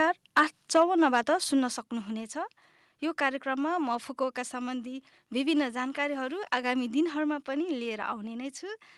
आठ चौवन्नबाट सुन्न सक्नुहुनेछ यो कार्यक्रममा म फुकोका सम्बन्धी विभिन्न जानकारीहरू आगामी दिनहरूमा पनि लिएर आउने नै छु